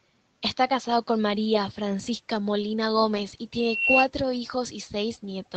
Está casado con María Francisca Molina Gómez y tiene cuatro hijos y seis nietos.